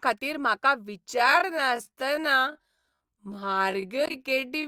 म्हाका विचारनासतना म्हारग्यो तिकेटी